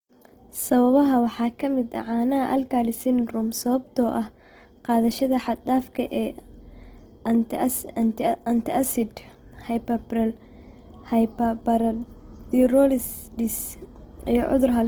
Sababaha waxaa ka mid ah caanaha alkali syndrome (sababtoo ah qaadashada xad-dhaafka ah ee antacids), hyperparathyroidism, iyo cudur